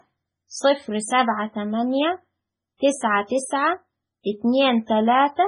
صفر سبعة تمانية تسعة تسعة اتنين تلاتة